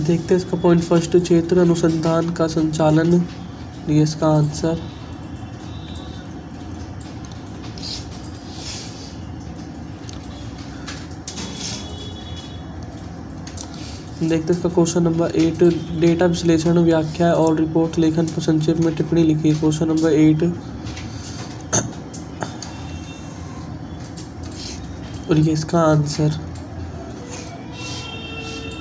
देखते हैं इसका पॉइंट फर्स्ट क्षेत्र अनुसंधान का संचालन ये इसका आंसर देखते हैं इसका क्वेश्चन नंबर एट डेटा विश्लेषण व्याख्या और रिपोर्ट लेखन पर संक्षेप में टिप्पणी लिखी क्वेश्चन नंबर एट और ये इसका आंसर